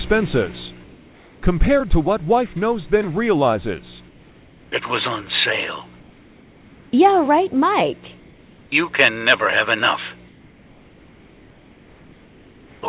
expenses. Compared to what wife knows then realizes. It was on sale. Yeah, right, Mike. You can never have enough. Oh,